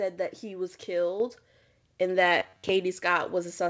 said that he was killed and that Katie Scott was a